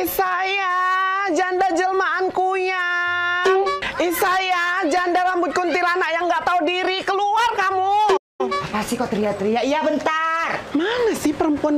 Saya janda jelmaan kuyang. Ih saya janda rambut kuntilanak yang nggak tahu diri. Keluar kamu. Apa sih kok teriak-teriak? Iya bentar. Mana sih perempuan